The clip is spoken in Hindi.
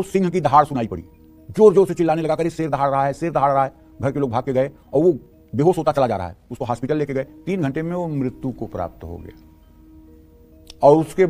सिंह की दहाड़ सुनाई पड़ी जोर जोर से चिल्लाने लगा कर अरे शेर दहाड़ रहा है शेर दहाड़ रहा है घर के लोग भाग के गए और वो बेहोश होता चला जा रहा है उसको हॉस्पिटल लेके गए तीन घंटे में वो मृत्यु को प्राप्त हो गया और उसके